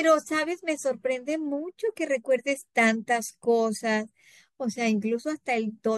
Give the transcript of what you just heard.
pero sabes, me sorprende mucho que recuerdes tantas cosas, o sea, incluso hasta el